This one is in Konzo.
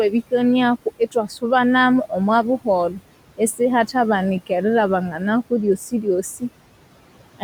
ithwabikaniaku ithwasubanamu omwabuholho. Isihathabanika erilhabanganaku ryosi ryosi